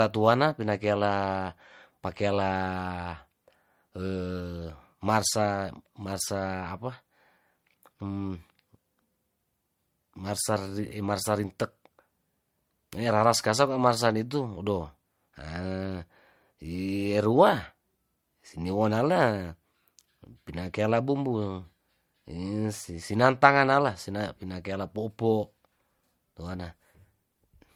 telatuana tunakela pakeala marsa marsa apah marsa rintek neraras kasa marsa itu odoh haah tirua siniwonale pinakeala bumbung insinantanganala sina pinakeala popo' tuana